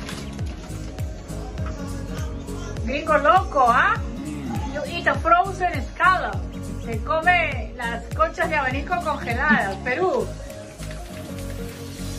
Gringo loco, ¿ah? ¿eh? You eat a frozen scallop. Se come las conchas de abanico congeladas. Perú.